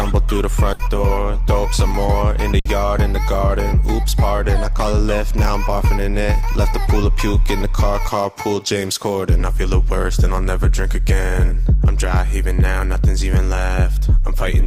Stumbled through the front door, dope some the yard, in the garden. Oops, pardon. I call it left, now I'm barfing in it. Left the pool of puke in the car, carpool James Corden. I feel the worst and I'll never drink again. I'm dry even now, nothing's even left. I'm fighting